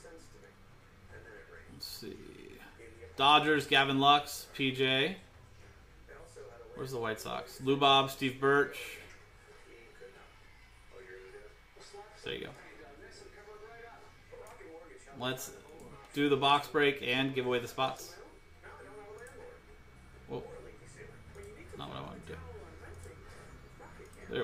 Let's see. Dodgers, Gavin Lux, PJ. Where's the White Sox? Lou Bob, Steve Birch. There you go. Let's do the box break and give away the spots.